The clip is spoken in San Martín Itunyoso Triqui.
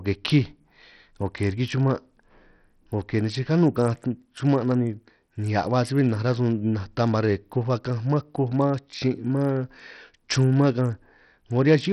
ke kij, 'ngo ke riki chuman' 'ngo ke nej chej kanun kaanj chuman' nan ni nihia' ba si bé nnanj rasun nnanj ta mare koj ba kaanj, mán koj mán chin' mán chun mán kaanj 'ngo riñan chió